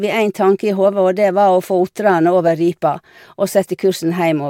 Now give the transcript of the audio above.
vi én tanke i hodet, og det var å få otrene over ripa og sette kursen heimover